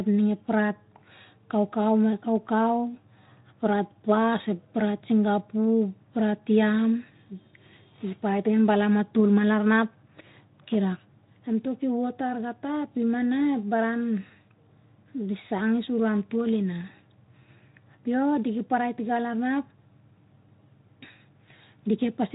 ning ep rat kaukau ma kaukau, ep rat pas, ep rat singapu, ep rat iam, parai ting an balam matol ma larna ap kirak amto ki wot tar gata ap ima na ep baran di sangi sur amtol ina, yoo diki parai tiga larna ap. di kep pas